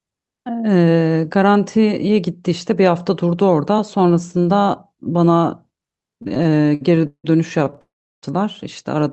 Eee, garantiye gitti işte bir hafta durdu orada. Sonrasında bana eee, geri dönüş yaptılar. İşte